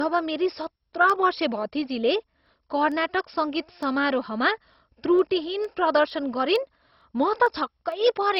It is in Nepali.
जब मेरी सत्र बर्से भतिजीले कर्नाटक सङ्गीत समारोहमा त्रुटिहीन प्रदर्शन गरिन्, म त छक्कै परेँ।